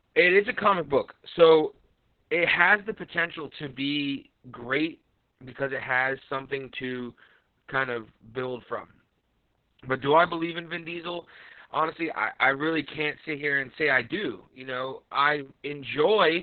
it is a comic book. So it has the potential to be great because it has something to kind of build from. But do I believe in Vin Diesel? honestly, I, I really can't sit here and say I do. You know, I enjoy